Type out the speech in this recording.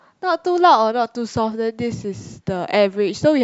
not too loud or not too soft then this is the average so we